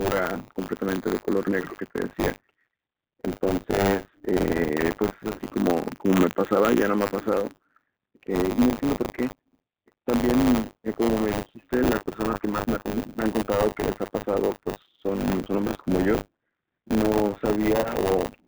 figura completamente de color negro que te decía. Entonces, eh, pues es así como, como me pasaba, ya no me ha pasado. Eh, y no entiendo por qué. También, eh, como me dijiste, las personas que más me, ha con- me han contado que les ha pasado, pues son, son hombres como yo. No sabía o,